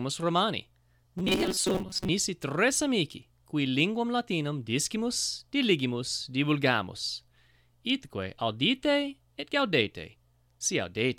Romani. Nihil sumus nisi tres amici, cui linguam latinam discimus, diligimus, divulgamus. Itque audite et gaudete. Si audetes.